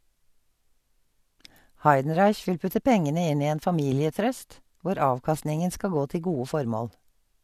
Heidenreich vil putte pengene inn i en familietrust, hvor avkastningen skal gå til gode formål.